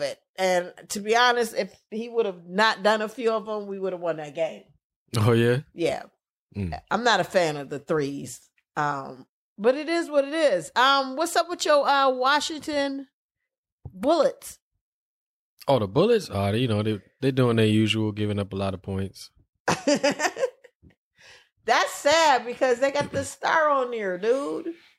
it. And to be honest, if he would have not done a few of them, we would have won that game. Oh yeah, yeah. Mm. I'm not a fan of the threes, um, but it is what it is. Um, what's up with your uh, Washington Bullets? Oh, the Bullets are ah, you know they they're doing their usual, giving up a lot of points. That's sad because they got the star on there, dude.